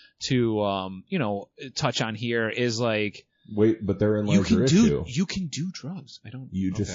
to um, you know touch on here is like wait, but they're in you can do issue. you can do drugs. I don't. You just